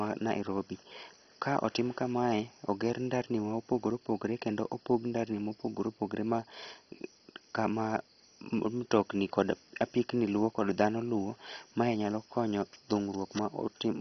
ma Nairobi. Ka otim kamae, oger ndarni ma opogore opogre kendo opog ndarni ma opogre opogre ma kama mtokni kod apikni luwo kod dhano luwo, mae nyalo konyo dhung'ruok ma otimo